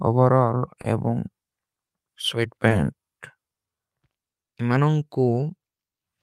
ଓବରାଲ। ଏବୋଂ sweat pant ଇମାନୋଂ କୂ